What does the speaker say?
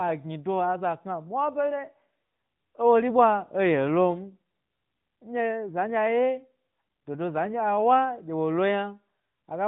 a gnido aza akna mwa bare, ewori ɓwa eye lo m n ɗye za nɗye ye, dodo za nɗye awa ɗye wo lo yna aga